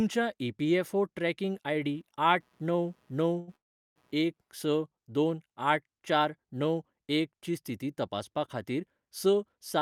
तुमच्या EPFO tracking ID आठ णव णव एक स दोन आठ चार णव एक ची स्थिती तपासपा खाातीर स सात